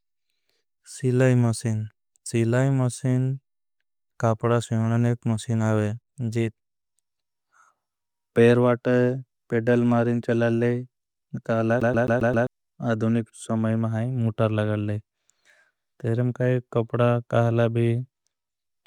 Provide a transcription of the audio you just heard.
सिलाई मशीन कपडा सीवनन एक मशीन आवे। जीत पैर वाट पेडल मारीं चलाले कालाग अधुनिक। समय महाईं मूटर लगाले काई कपडा काहला भी।